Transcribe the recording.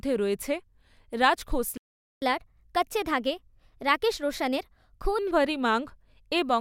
রয়েছে রাজ খোসলার কাচ্চে ধাগে, রাকেশ রোশনের খুন ভারি মাংগ এবং